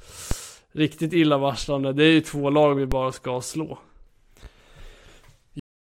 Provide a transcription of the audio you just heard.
riktigt illavarslande. Det är ju två lag vi bara ska slå. Ja,